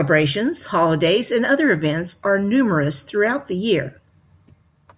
Celebrations, holidays and other events are numerous throughout the year.